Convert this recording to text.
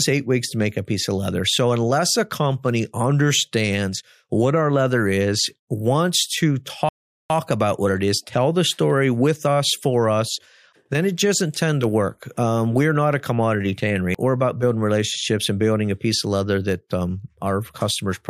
us eight weeks to make a piece of leather. So unless a company understands what our leather is, wants to talk about what it is, tell the story with us, for us, then it doesn't tend to work. Um, we're not a commodity tannery. We're about building relationships and building a piece of leather that um, our customer's